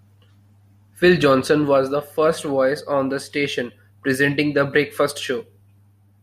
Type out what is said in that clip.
Phil Johnson was the first voice on the station presenting the Breakfast Show.